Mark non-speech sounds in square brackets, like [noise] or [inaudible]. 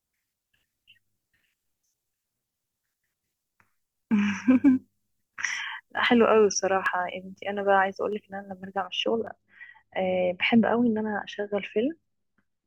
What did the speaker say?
[laughs] لا، حلو قوي بصراحة يا بنتي انا بقى عايزة اقولك ان انا لما ارجع من الشغل أه بحب قوي ان انا اشغل فيلم